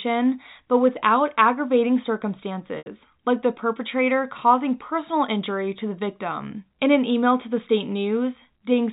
but without aggravating circumstances, like the perpetrator causing personal injury to the victim. In an email to the state news, Ding